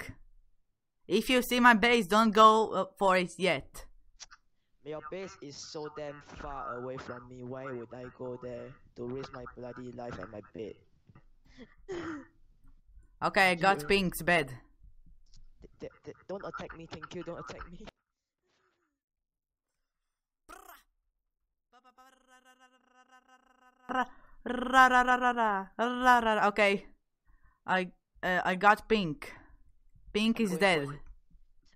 If you see my base, don't go for it yet. Your base is so damn far away from me. Why would I go there to risk my bloody life and my bed? okay, I got you. pink's bed. D don't attack me, thank you. Don't attack me. Okay. I uh, I got pink. Pink is dead.